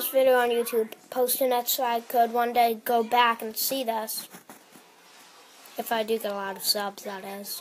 video on YouTube, posting it so I could one day go back and see this. If I do get a lot of subs, that is.